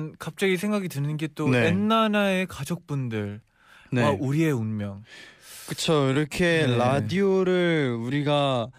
갑자기 생각이 드는 게또 네. 엔나나의 가족분들과 네. 우리의 운명. 그쵸. 이렇게 네. 라디오를 우리가